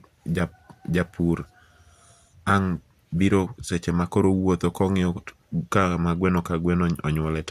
japur kang' biro seche ma koro owutho kongi'yo kama gweno ka gweno onyuole